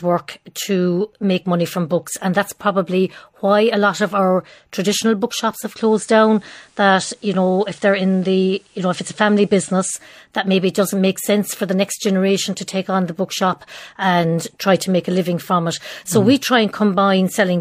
work to make money from books. And that's probably why a lot of our traditional bookshops have closed down. That, you know, if they're in the, you know, if it's a family business, that maybe it doesn't make sense for the next generation to take on the bookshop and try to make a living from it. So mm. we try and combine selling